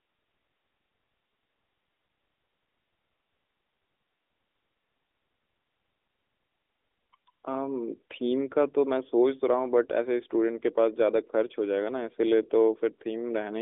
um, theme का तो मैं सोच तो रहा हूँ बट ऐसे स्टूडेंट के पास ज़्यादा खर्च हो जाएगा ना इसलिए तो फिर थीम रहने